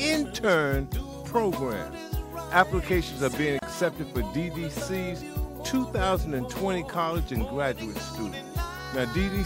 intern program. Applications are being accepted for DDC's 2020 college and graduate students. Now, DDC